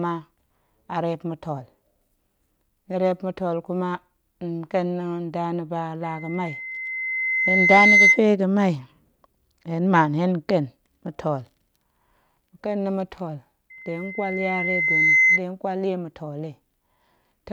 a reep ma̱tool, a reep ma̱tool kuma nƙen nda na̱ ba a laa ga̱mai, nda na̱ ga̱fe a ga̱mai, hen mman hen ƙen ma̱tool, ƙen na̱ ma̱tool nɗe ƙwal yare dwen yi, muop nɗe nƙwal ɗie ma̱tool yi,